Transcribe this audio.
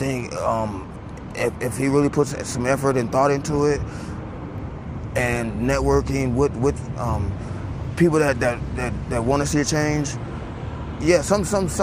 think um, if, if, he really puts some effort and thought into it, and networking with with um, people that that, that, that want to see a change. Yeah, some some